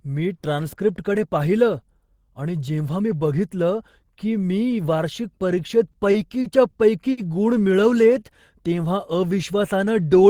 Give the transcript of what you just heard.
मी ट्रान्सक्रिप्टकडे पाहिलं आणि जेव्हा मी बघितलं की मी वार्षिक परीक्षेत पैकीच्या पैकी गुण मिळवलेत, तेव्हा अविश्वासानं